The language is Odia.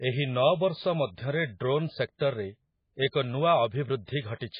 ଏହି ନଅ ବର୍ଷ ମଧ୍ୟରେ ଡ୍ରୋନ୍ ସେକ୍ଟରରେ ଏକ ନୂଆ ଅଭିବୃଦ୍ଧି ଘଟିଛି